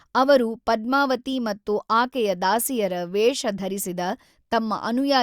ಅವರು ಪದ್ಮಾವತಿ ಮತ್ತು ಆಕೆಯ ದಾಸಿಯರ ವೇಷ ಧರಿಸಿದ ತಮ್ಮ